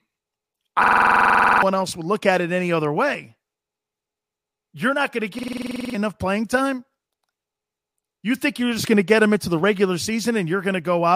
I anyone else would look at it any other way. You're not going to give enough playing time? You think you're just going to get them into the regular season and you're going to go